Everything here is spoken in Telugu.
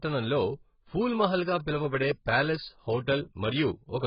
పట్టణంలో ఫూల్ మహల్ గా పిలువబడే ప్యాలెస్ హోటల్ మరియు ఒక